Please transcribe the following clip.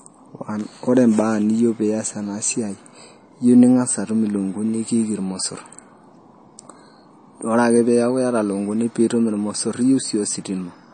Ore mbaa niyeu pee ias ena siai, iyeu ning'as atum ilukunkuni nekiiki ilmosor, ore ake peaku iata ilukunkuni nekiiki ilmosor, iyeu sii ositima,